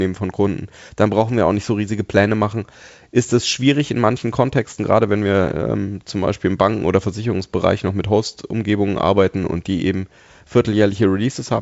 von Kunden. Dann brauchen wir auch nicht so riesige Pläne machen. Ist es schwierig in manchen Kontexten, gerade wenn wir ähm, zum Beispiel im Banken- oder Versicherungsbereich noch mit Host-Umgebungen arbeiten und die eben vierteljährliche Releases